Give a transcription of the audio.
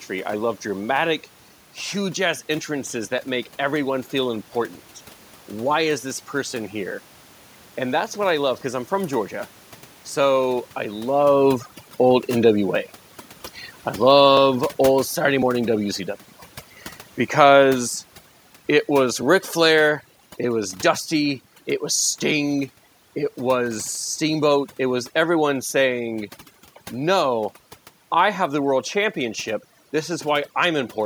I love dramatic, huge ass entrances that make everyone feel important. Why is this person here? And that's what I love because I'm from Georgia. So I love old NWA. I love old Saturday morning WCW because it was Ric Flair, it was Dusty, it was Sting, it was Steamboat, it was everyone saying, "No, I have the world championship. This is why I'm